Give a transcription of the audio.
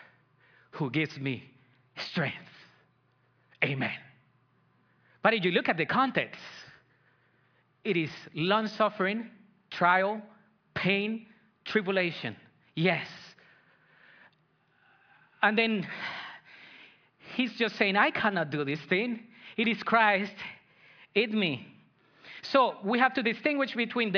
who gives me strength. Amen. But if you look at the context, it is long suffering, trial, pain, tribulation. Yes. And then he's just saying, I cannot do this thing. It is Christ in me. So we have to distinguish between the